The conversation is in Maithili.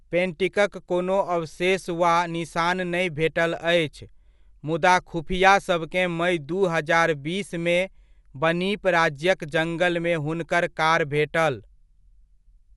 पेंटिकक कोनो अवशेष वा निसान नहि भेटल अछि, मुदा खुफिआसभकेँ मइ दू हजार बीसमे, बनीप राज्यक जङ्गलमे हुनकर कार भेटल।